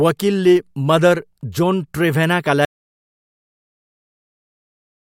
वकिलले mother, Joan ट्रेभेनाका